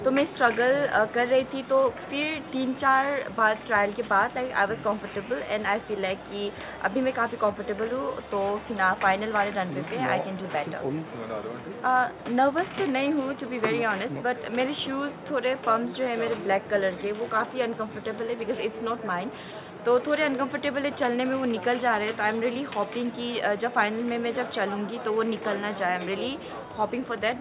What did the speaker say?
तो मैं स्ट्रगल कर रही थी तो फिर तीन चार बार ट्रायल के बाद like I was comfortable and I feel like कि अभी मैं काफ़ी कम्फर्टेबल हूँ तो फिर फाइनल वाले रन पे I can do better nervous तो नहीं हूँ to be very honest but मेरे शूज़ थोड़े पम्प्स जो है मेरे ब्लैक कलर के वो काफ़ी अनकम्फर्टेबल है बिकॉज इट्स नॉट माइंड तो थोड़े अनकम्फर्टेबल है चलने में वो निकल जा रहे हैं तो आई एम रियली हॉपिंग कि जब फाइनल में मैं जब चलूँगी तो वो निकलना चाहे I am really hoping for that